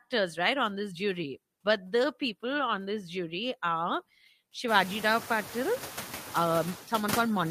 actors, right, on this jury. But the people on this jury are Shivaji Rao Patil, um, someone called